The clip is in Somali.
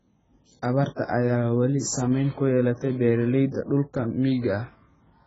Abaarta ayaa weli saameyn ku yeelatay beeraleyda dhulka miyiga ah.